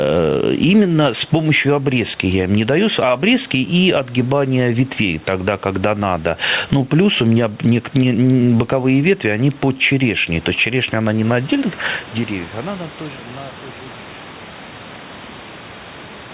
именно с помощью обрезки я им не даю, а обрезки и отгибание ветвей тогда, когда надо. Ну, плюс у меня не, не, боковые ветви, они под черешней. То есть черешня, она не на отдельных деревьях, она на той же, на той же вишне. И так, в общем-то, удобненько.